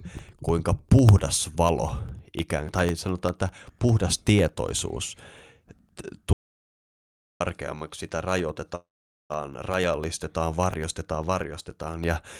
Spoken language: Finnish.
kuinka puhdas valo, ikään, tai sanotaan, että puhdas tietoisuus tulee karkeammaksi, sitä rajoitetaan, rajallistetaan, varjostetaan, varjostetaan, ja, ja